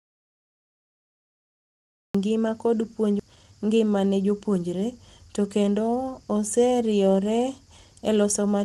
ngima kod puonj ngima ne jopuonjre to kendo oseriore e loso